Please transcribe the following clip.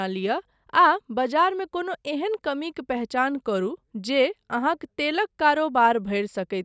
लिअ आ बजारमे कोनो एहन कमीक पहिचान करू जे अहाँक तेलक कारोबार भरि सकैत